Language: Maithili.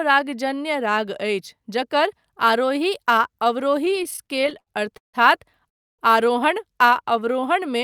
रागजन्य राग अछि जकर आरोही आ अवरोही स्केल अर्थात अरोहण आ अवरोहण मे